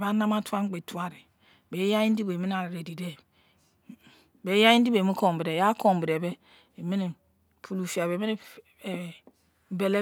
eba nima tuwadoumi kpo emine a readi dei bei yai-indi bo yei akon bodei yankoubodei emi pulu fiyai bei